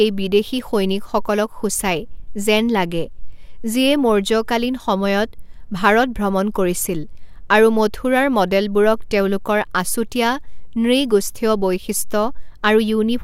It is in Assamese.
বিদেশী সৈনিকসকলক সূচায় যেন লাগে, যিয়ে মৌৰ্যকালীন সময়ত ভাৰত ভ্ৰমণ কৰিছিল আৰু মথুৰাৰ ম'ডেলবোৰক তেওঁলোকৰ আছুতীয়া নৃগোষ্ঠীয় বৈশিষ্ট্য আৰু